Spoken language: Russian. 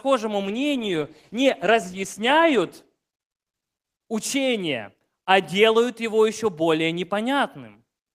расхожему мнению, не разъясняют учение, а делают его еще более непонятным.